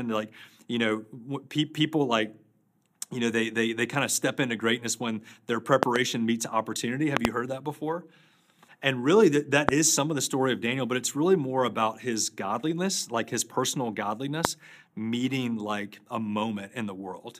like, you know, pe- people like, you know, they, they, they kind of step into greatness when their preparation meets opportunity. Have you heard that before? And really, that, that is some of the story of Daniel, but it's really more about his godliness, like his personal godliness, meeting like a moment in the world.